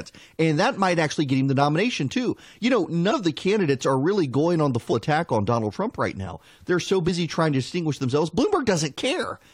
And that might actually get him the nomination, too. You know, none of the candidates are really going on the full attack on Donald Donald Trump right now. They're so busy trying to distinguish themselves. Bloomberg doesn't care.